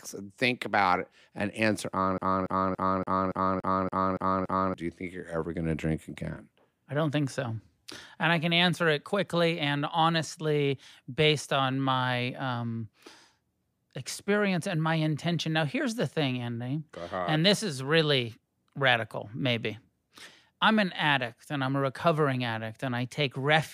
and think about it and answer honestly. Do you think you're ever going to drink again? I don't think so. And I can answer it quickly and honestly based on my. Um, experience and my intention. Now, here's the thing, Andy, uh-huh. and this is really radical, maybe. I'm an addict and I'm a recovering addict and I take refuge